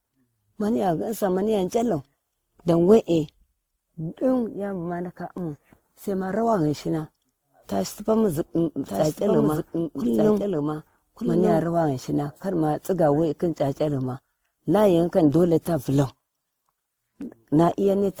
maniya ghumsai mamiya njalau don wee din yani bu ma ndaka umau sai ma nawa, Ghinshina fakhiya Suppamu zippi C’aC’al guma kullum maniya rawa Ghinshina har ma tsigga we khin cacalghuma layighum kam dole ta Vulau, na iyani